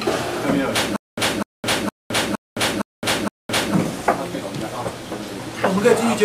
他办法。我们可以进去柬